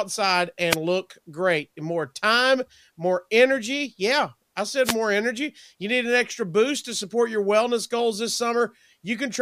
outside and look great. More time, more energy. Yeah, I said more energy. You need an extra boost to support your wellness goals this summer. You can